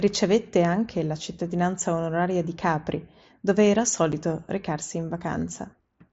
Ricevette anche la cittadinanza onoraria di Capri, dove era solito recarsi in vacanza.